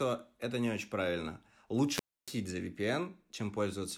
что это не очень правильно. Лучше платить за VPN, чем пользоваться